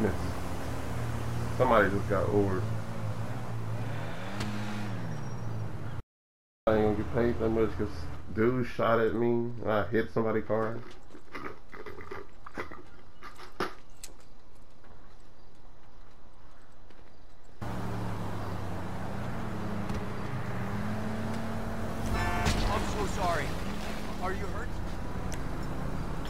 Somebody just got over. not even gonna get paid that much because dude shot at me and I hit somebody's car.